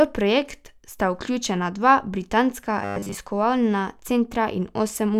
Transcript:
projekt sta vključena dva britanska raziskovalna centra in osem